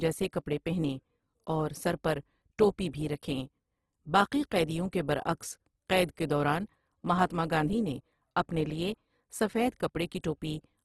جیسے کپڑے پہنیں اور سر پر ٹوپی بھی رکھیں باقی قیدیوں کے برعکس قید کے دوران مہاتما گاندھی نے اپنے لیے سفید کپڑے کی ٹوپی